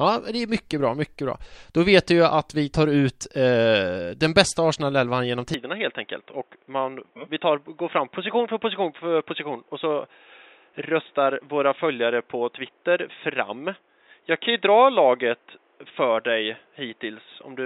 Ja, det är mycket bra, mycket bra. Då vet du ju att vi tar ut eh, den bästa Arsenal-elvan genom tiderna helt enkelt och man, mm. vi tar, går fram position för position för position och så röstar våra följare på Twitter fram. Jag kan ju dra laget för dig hittills om du